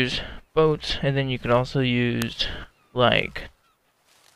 use boats, and then you could also use, like,